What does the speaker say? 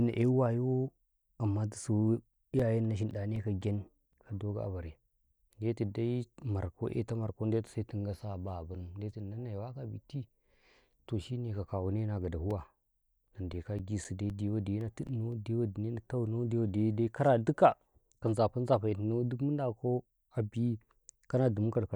na kyai wayo amma dusu iyayenau yinɗenekaw kagem dogo Abare ndetu dai marko etoh marko ndetu se tingasu a babir ndetu inaw na yawakaw a biti toh shine ka kawunenaw a gadafuwa na ndeko a gisu dawadiye na titnaw dawadiye na taunaw dawaniye dai kara ka nzafe-nzafenaw dikma ndako abi kara duma